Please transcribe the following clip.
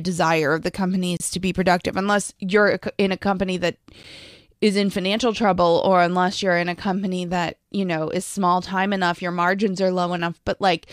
desire of the companies to be productive unless you're in a company that is in financial trouble or unless you're in a company that you know is small time enough your margins are low enough but like